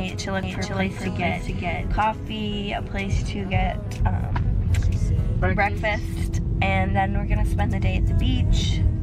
to look for a place to get coffee, a place to get um, breakfast. breakfast. and then we're gonna spend the day at the beach